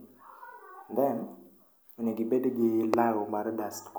Then onego ibed gi lao mar dustcoat